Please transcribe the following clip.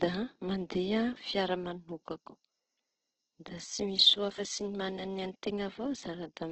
da mandeha fiara manoka. Da tsy misy soa afa tsy mana ny an-teña avao aza da